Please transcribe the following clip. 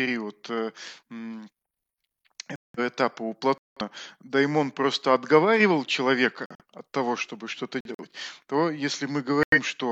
период этого этапа у Платона даймон просто отговаривал человека от того, чтобы что-то то если мы говорим, что